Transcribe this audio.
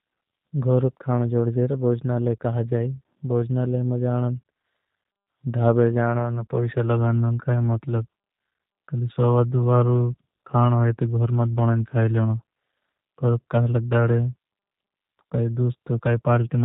घर खान जोड़ जेरे भोजना ले कहा जाई भोजना ले में जानन। धाबे जानन पोईशा लगानन काई मतलब स्वागत वारु खान है। ते गहर मत बनें खाय लेना काई लगदार काई दूस्त काई पालिटी।